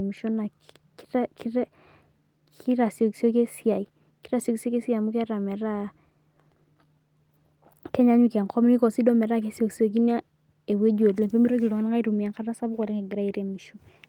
airemisho na kitasiokisioki esiai amu kear ometaa kenyanyuk enko niko si duo metaa pemitoki ltunganak aitumia enkata sapuk egira aremisho